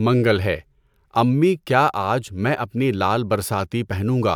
منگل ہے امّی کیا آج میں اپنی لال برساتی پہنوں گا؟